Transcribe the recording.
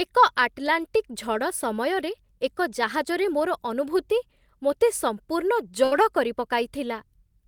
ଏକ ଆଟଲାଣ୍ଟିକ୍ ଝଡ଼ ସମୟରେ ଏକ ଜାହାଜରେ ମୋର ଅନୁଭୂତି ମୋତେ ସମ୍ପୂର୍ଣ୍ଣ ଜଡ଼ କରିପକାଇଥିଲା!